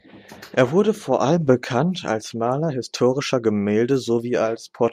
Er wurde vor allem bekannt als Maler historischer Gemälde sowie als